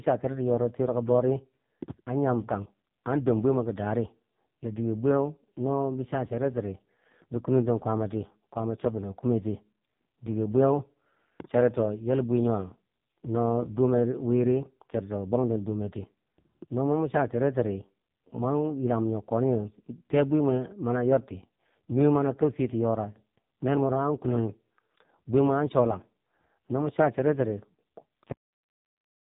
cha choriti yori twirako bori an nyan kang an dom bwimweka dari, la dige bwiye no bo cha charitidi bi kenanten kwaamati no chobbinen kumiti dige bwiye charito ywelbwi nyeu no dume wiri charito bwanten demeti, no manu mo cha chariti ri mwaitilam nyo koni tee bwii mwe mani yorti, nuwe mwe mani to fiye ti yora ner mwero an kwenonghi bwimwe an cholam no mo cha charitidi, charito